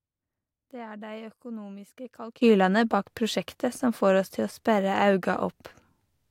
Det er dei økonomiske kalkylane bak prosjektet som får oss til å sperra auga opp.